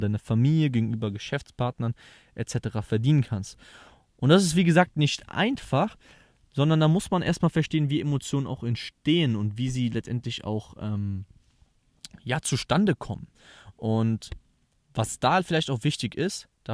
deiner Familie, gegenüber Geschäftspartnern, etc. verdienen kannst. Und das ist, wie gesagt, nicht einfach, sondern da muss man erstmal verstehen, wie Emotionen auch entstehen und wie sie letztendlich auch ähm, ja, zustande kommen. Und was da vielleicht auch wichtig ist,